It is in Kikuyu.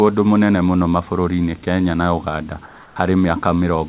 ũndũ mũnene mũno mabũrũri na Kenya na Uganda harĩ mĩaka mĩrongo